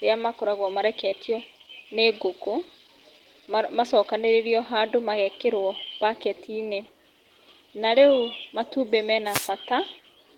rĩa makoraguo mareketio, nĩ ngũkũ, ma macokanĩrĩirio handũ magekĩrũo mbaketinĩ. Narĩu, matumbĩ mena bata,